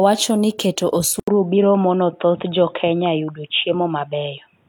Owacho ni keto osuru biro mono thoth Jo Kenya yudo chiemo mabeyo.